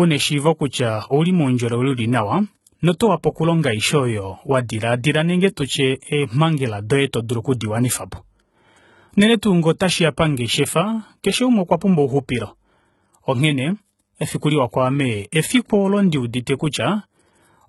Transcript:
una eshiivo kutya ouli moundjolowele uli nawa notowape okulonga aishe oyo wadilaadila nenge tutye eemangela adishe todulu oku diwanifapo. Unene tuu ngoo otashiya pangeshefa keshe umwe okwa pumbwa ouxupilo, onghene efiku liwa kwaame efiku oolo ndiudite kutya